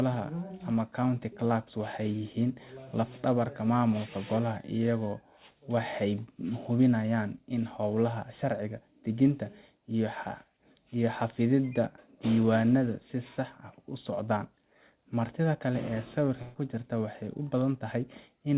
Golaha ama County Clerks waxay yihiin laf-dhabarta maamulka Golaha iyagu waxay hubiyaan in howlaha sharci dejinta iyo xafididda diiwaannada si sax ah u socdaan. Martida kale ee sawirka ku jirta waxay u badan tahay inay